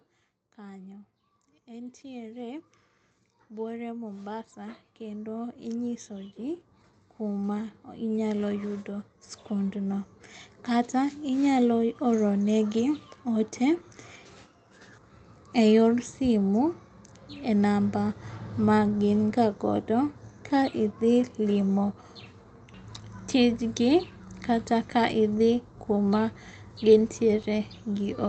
kanyo. Entiere buore Mombasa kendo inyiso ji kuma inyalo yudo skund no. Kata inyalo oro ne gi ote e yor simo e namba magin ga godo ka idhi limo tij gi kata ka idhi kuma gintiere gi